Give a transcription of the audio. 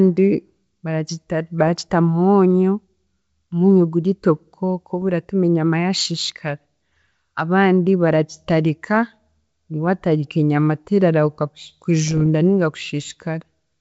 abandi bara baragita mu mwonyo, omwonyo guriita obukooko oburatuma enyama yaashiishikara, abandi baragitarika, waatarika enyama terarahuka kushi kujunda ninga kushiishikara.